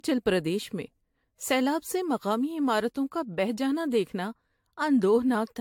پردیش میں سیلاب سے مقامی عمارتوں کا بہہ جانا دیکھنا اندوہ ناک